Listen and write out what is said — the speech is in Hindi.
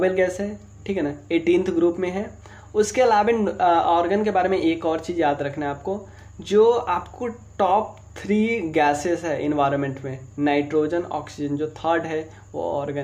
गैस है ठीक है ना एटीनथ ग्रुप में है उसके अलावा ऑर्गन के बारे में एक और चीज़ याद रखना है आपको जो आपको टॉप थ्री गैसेस है इन्वायरमेंट में नाइट्रोजन ऑक्सीजन जो थर्ड है वो ऑर्गन